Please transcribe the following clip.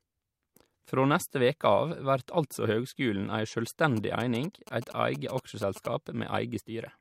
Frå neste veke av vert altså høgskulen ei sjølvstendig eining, eit eige aksjeselskap med eige styre.